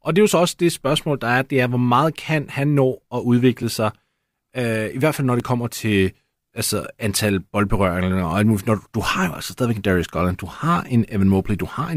Og det er jo så også det spørgsmål, der er, det er, hvor meget kan han nå at udvikle sig, øh, i hvert fald når det kommer til altså, antal boldberøringer og alt muligt. Når du, du har jo altså stadigvæk en Darius Garland, du har en Evan Mobley, du har en